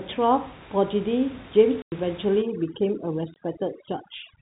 child prodigy James eventually became a respected judge